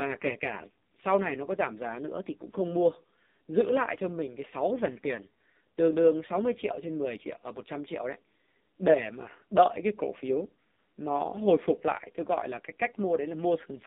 và kể cả sau này nó có giảm giá nữa thì cũng không mua giữ lại cho mình cái 6 phần tiền tương đương 60 triệu trên 10 triệu ở ờ, 100 triệu đấy để mà đợi cái cổ phiếu nó hồi phục lại tôi gọi là cái cách mua đấy là mua sườn